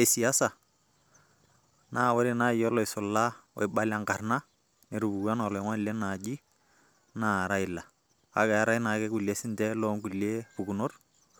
esiasa, ore naaji oloisula, oibala enkarna, otupukuo anaa oloingoni leina aji, naa raila, kake eetae naa sii ninche kulie loo kulie pukunot,